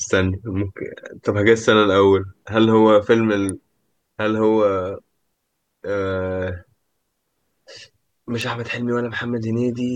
استني ممكن طب هجاز السنة الأول هل هو فيلم ال... هل هو آه... مش أحمد حلمي ولا محمد هنيدي